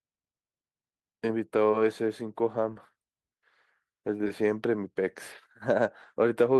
Invitado ese 5 ham. El de siempre, mi pex. Ahorita